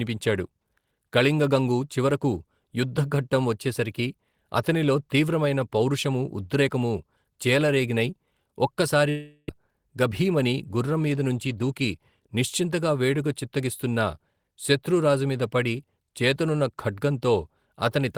వినిపించాడు, కళింగగంగు చివరకు యుద్ద ఘట్టం వచ్చేసరికి అతనిలో తీవ్రమైన పౌరుషమూ ఉద్రేకమూ చేలరేగినై ఒక్క సారిగా గభీమని గుర్రంమీదినుంచి దూకి నిశ్చింతగా వేడుక చిత్తగిస్తున్న శత్రు రాజుమీద పడి చేతనున్న ఖడ్గంతో అతని